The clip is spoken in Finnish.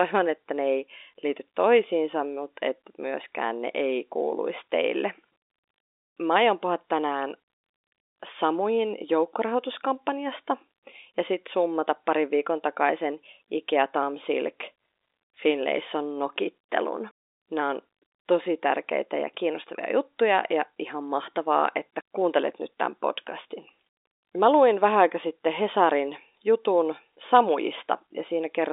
toivon, että ne ei liity toisiinsa, mutta et myöskään ne ei kuuluisi teille. Mä aion puhua tänään Samuin joukkorahoituskampanjasta ja sitten summata parin viikon takaisen Ikea Tam Silk Finlayson nokittelun. Nämä on tosi tärkeitä ja kiinnostavia juttuja ja ihan mahtavaa, että kuuntelet nyt tämän podcastin. Mä luin vähän aika sitten Hesarin jutun Samujista ja siinä